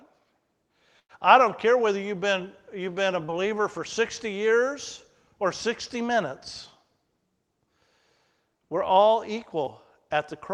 I don't care whether you've been, you've been a believer for 60 years or 60 minutes. We're all equal at the